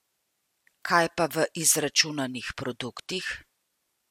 Kaj pa v izračunanih produktih?